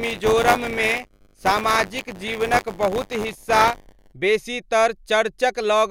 मिजोरममे सामाजिक जीवनक बहुत हिस्सा बेसीतर चर्चक